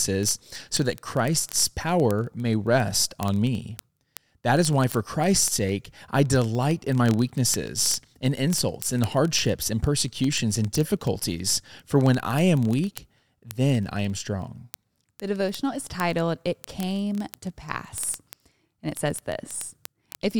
so that Christ's power may rest on me. That is why, for Christ's sake, I delight in my weaknesses, in insults, in hardships, in persecutions, in difficulties. For when I am weak, then I am strong. The devotional is titled, It Came to Pass. And it says this if